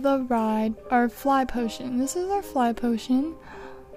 the ride, our fly potion. This is our fly potion.